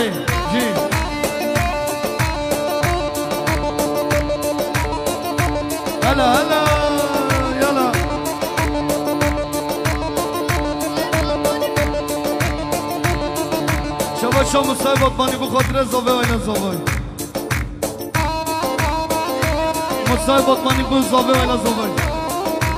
جی هلا هلا شما شما مصاحبات بانی بخاطر زبای آینا زبای Matsav Batmani bu zabe ve la zabe.